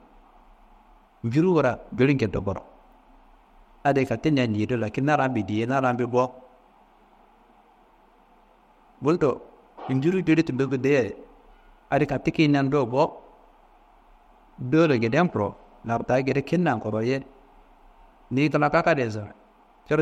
mbiru wura jiligendo koro, adiye katindea diye do lakin na lan diye na lanbe bo, bundom biru jili tullo guleyadi adi kati kendan do bo, dowula geden koro, lardaá gede kintan koroye niyi kla kakaduyeso, coro